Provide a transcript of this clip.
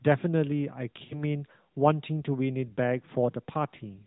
definitely I came in wanting to win it back for the party